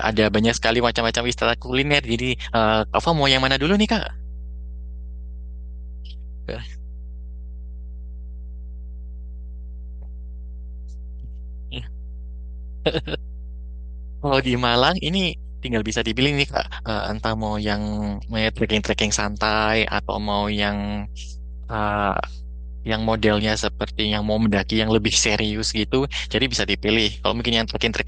ada banyak sekali macam-macam wisata kuliner. Jadi eh, Kak Ufa mau yang mana dulu nih Kak? Kalau di Malang ini tinggal bisa dipilih nih Kak, Eh, entah mau yang mau trekking-trekking santai atau mau yang eh, yang modelnya seperti yang mau mendaki yang lebih serius gitu. Jadi bisa dipilih. Kalau mungkin yang trekking-trekking